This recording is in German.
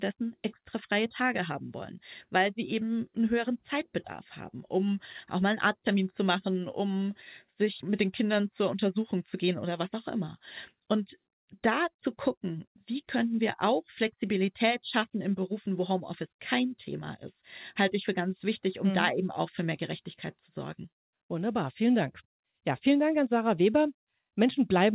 stattdessen extra freie Tage haben wollen, weil sie eben einen höheren Zeitbedarf haben, um auch mal einen Arzttermin zu machen, um sich mit den Kindern zur Untersuchung zu gehen oder was auch immer. Und da zu gucken, wie können wir auch Flexibilität schaffen in Berufen, wo Homeoffice kein Thema ist, halte ich für ganz wichtig, um mhm. da eben auch für mehr Gerechtigkeit zu sorgen. Wunderbar, vielen Dank. Ja, vielen Dank an Sarah Weber. Menschen bleiben,